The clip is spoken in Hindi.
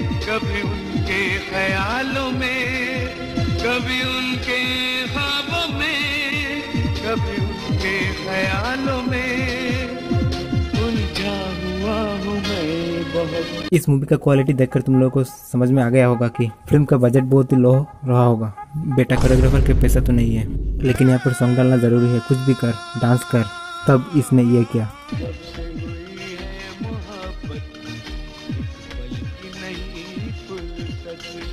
कभी उनके ख्यालों में कभी उनके ख्वाबों में कभी उनके ख्यालों में इस मूवी का क्वालिटी देखकर तुम लोगों को समझ में आ गया होगा कि फिल्म का बजट बहुत ही लो रहा होगा बेटा कोरियोग्राफर के पैसा तो नहीं है लेकिन यहाँ पर सॉन्ग डालना ज़रूरी है कुछ भी कर डांस कर तब इसने ये किया